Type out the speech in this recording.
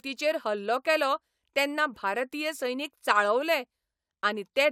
हल्लो केलो तेन्ना भारतीय सैनीक चाळवले, आनी ते